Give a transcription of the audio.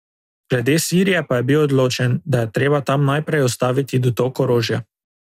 Glede Sirije pa je bil odločen, da je treba tam najprej ustaviti dotok orožja.